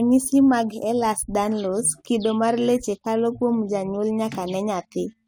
beranyisi mag Ehlers Danlos ,kido mar leche kalo kuom janyuol nyaka ne nyathi?